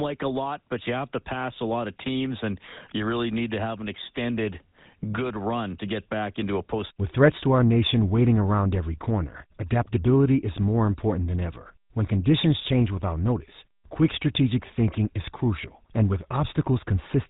like a lot, but you have to pass a lot of teams, and you really need to have an extended good run to get back into a post. With threats to our nation waiting around every corner, adaptability is more important than ever. When conditions change without notice, quick strategic thinking is crucial, and with obstacles consistently